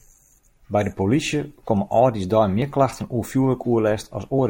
By de polysje komme âldjiersdei mear klachten oer fjoerwurkoerlêst as oare